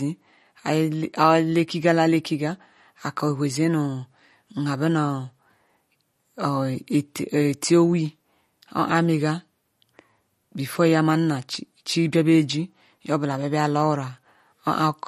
ayi lekiga la ike-wezi nu hah beno te owi orh ayi mega yamana chi biaheji nyebula bia bia la ota orh